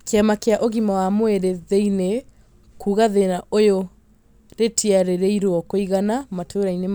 Kĩama kĩa ũgima wa mwĩrĩ thĩinĩ kuga thĩna ũyũ rĩtiarĩrĩirio kũigana matũrainĩ